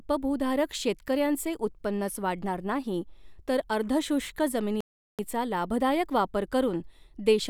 अल्पभूधारक शेतकऱ्यांचे उत्पन्नच वाढणार नाही, तर अर्ध शुष्क जमिनीचा लाभदायक वापर करून